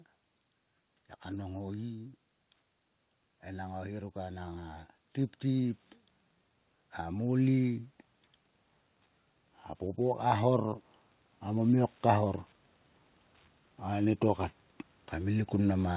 Ngiaka nhong o hi. enang o hi ruk enang a tiptip. a popo ka hor. a momiok ka hor anieto kat. Kam elik kun ma